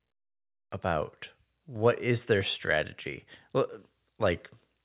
about what is their strategy. Like